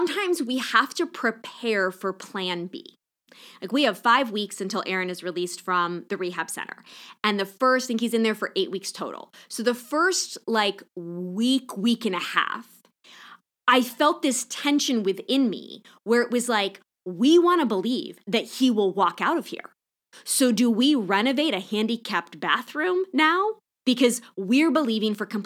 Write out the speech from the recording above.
sometimes we have to prepare for plan B. Like we have five weeks until Aaron is released from the rehab center. And the first, I think he's in there for eight weeks total. So the first like week, week and a half, I felt this tension within me where it was like, we want to believe that he will walk out of here. So do we renovate a handicapped bathroom now? because we're believing for